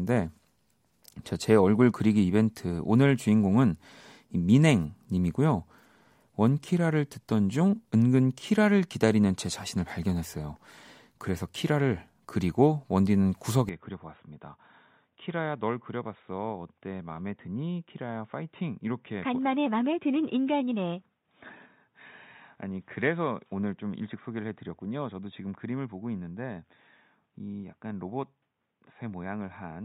있는데, 자, 제 얼굴 그리기 이벤트. 오늘 주인공은 민행님이고요. 원키라를 듣던 중 은근 키라를 기다리는 제 자신을 발견했어요. 그래서 키라를 그리고 원디는 구석에 그려보았습니다. 키라야 널 그려봤어. 어때? 마음에 드니? 키라야 파이팅. 이렇게 간만에 마음에 드는 인간이네. 아니 그래서 오늘 좀 일찍 소개를 해드렸군요. 저도 지금 그림을 보고 있는데 이 약간 로봇의 모양을 한